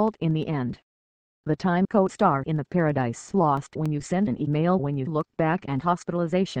in the end. The time co-star in the Paradise Lost when you send an email when you look back and hospitalization